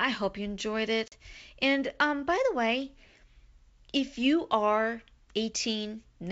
I hope you enjoyed it. And um, by the way, if you are 18,